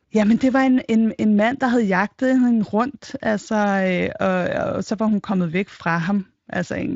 Jamen, det var en, en, en mand, der havde jagtet hende rundt, altså, øh, og, og så var hun kommet væk fra ham. Altså en eller